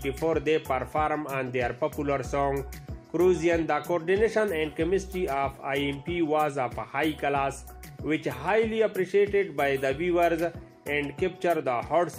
they perform on their popular song Cruisin. The coordination and chemistry of IMP was of high class which highly appreciated by the viewers and captured the hearts